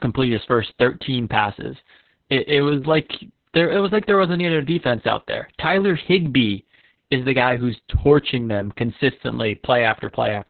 complete his first 13 passes. It, it was like there it was like there wasn't any defense out there. Tyler Higbee is the guy who's torching them consistently play after play after